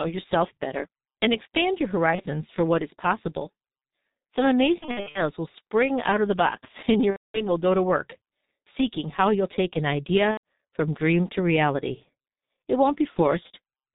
yourself better, and expand your horizons for what is possible. Some amazing ideas will spring out of the box and your will go to work, seeking how you'll take an idea from dream to reality. It won't be forced,